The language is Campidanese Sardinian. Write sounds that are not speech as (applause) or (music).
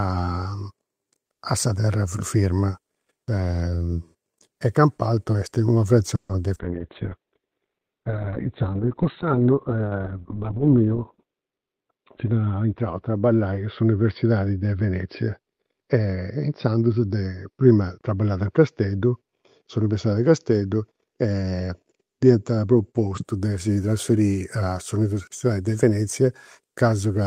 a (hesitation) a sa terra firma. E Campalto est una frazioni de Venezia. Inzandus in cuss'annu babbu miu fiat intrau a traballai in s'universidadi de Venezia. E inzandus de, prima traballat a Casteddu, a s'universidadi de Casteddu e dd'iant propostu de si trasferiri a s'universidadi de Venezia, casi ca